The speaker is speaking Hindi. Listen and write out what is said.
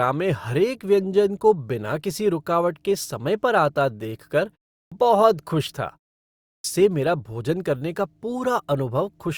में हर एक व्यंजन को बिना किसी रुकावट के समय पर आता देख कर बहुत खुश था, इससे मेरा भोजन करने का पूरा अनुभव